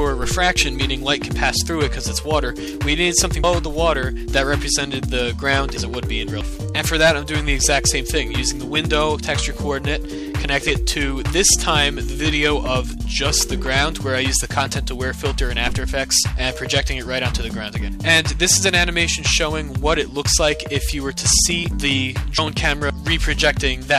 for refraction, meaning light can pass through it because it's water, we needed something below the water that represented the ground as it would be in real life. And for that I'm doing the exact same thing, using the window texture coordinate, connecting it to this time the video of just the ground where I use the content aware filter in After Effects and projecting it right onto the ground again. And this is an animation showing what it looks like if you were to see the drone camera reprojecting that